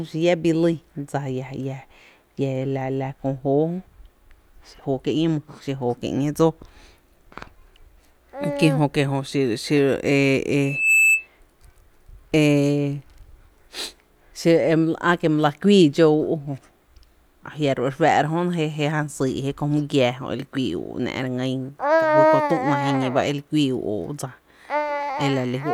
xi jia’ bi lyn dsa iä la kö jóoó jö xi jóoó kié’ ñee my xi jóoó kie’ ñee dsóó kie’ jjö xi xi e e e xiro ä’ kie’ my la kuii dxó úú’ jö a jia’ ro re fⱥⱥ’ra jö e jé jan syy’ o kö jmý giⱥⱥ e li kuii úú’, ‘ná’ re ngýn ka fý kö tü jiñi ba li kuii úú’ dsa e la re lí fó’